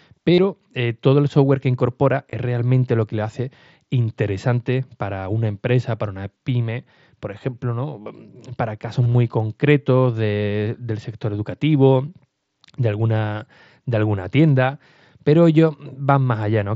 pero todo el software que incorpora es realmente lo que le hace interesante para una empresa, para una pyme, por ejemplo, ¿no? para casos muy concretos del sector educativo, de alguna, de alguna tienda, pero ellos van más allá, ¿no?